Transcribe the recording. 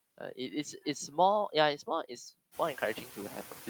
uh it is it's more ya it's more it's more encouraging to have a